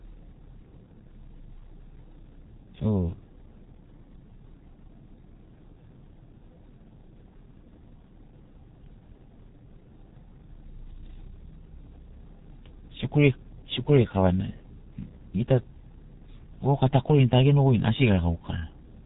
Sikuriai kavana gita vovoka takorini ta genogoini asi gera. gaukara